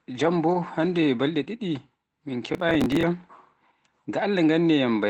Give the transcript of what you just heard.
jam bo hannde balɗe ɗiɗi min keɓaayi ndiyam, ga Allah nganne min